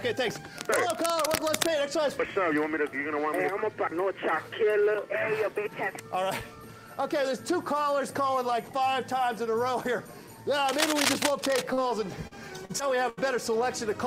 Okay, thanks. Sir. Hello, caller. What? Let's play an exercise. What's up? You want me to? You're gonna want me? Hey, I'm about no chocolate area, bitch. All right. Okay, there's two callers calling like five times in a row here. Yeah, maybe we just won't take calls and, until we have a better selection of